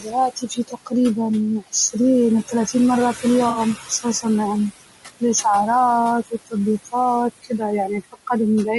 هاتفي تقريباً من عشرين لثلاثين مرة في اليوم، خصوصاً يعني الإشعارات والتطبيقات كدة يعني أتفقدهم